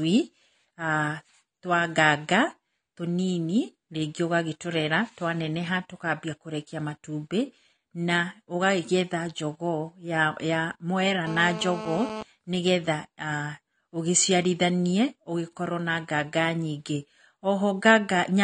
aah twa nganga, tũnini, rĩngĩ ũgagĩtũrera twaneneha tũkambia kũrekia matumbĩ, na ũgagĩetha njogoo ya ya mwera, na njogoo, nĩgetha ũgĩciarithanie, ũgĩkorwo na nganga nyingĩ. Oho nganga